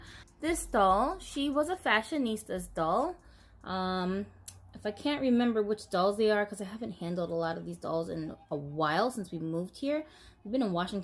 This doll, she was a Fashionista's doll. Um, if I can't remember which dolls they are, because I haven't handled a lot of these dolls in a while since we moved here. we have been in Washington